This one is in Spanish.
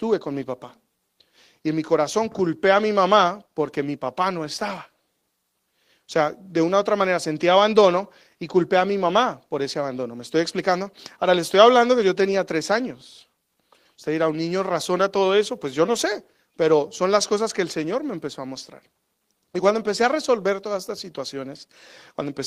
estuve con mi papá. Y en mi corazón culpé a mi mamá porque mi papá no estaba. O sea, de una u otra manera sentí abandono y culpé a mi mamá por ese abandono. ¿Me estoy explicando? Ahora le estoy hablando que yo tenía tres años. Usted dirá, ¿un niño razona todo eso? Pues yo no sé, pero son las cosas que el Señor me empezó a mostrar. Y cuando empecé a resolver todas estas situaciones, cuando empecé